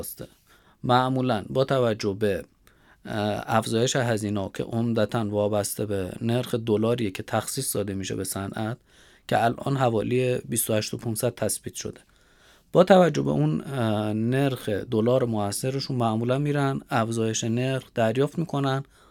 معمولا با توجه به افزایش هزینه که عمدتا وابسته به نرخ دلاریه که تخصیص داده میشه به صنعت که الان حوالی 28500 تثبیت شده با توجه به اون نرخ دلار موثرشون معمولا میرن افزایش نرخ دریافت میکنن